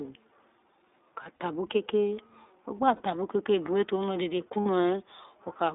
wo ka tabu kekere wo gba tabu kekere ibu we dede ti o wino kuri ino ren, o ka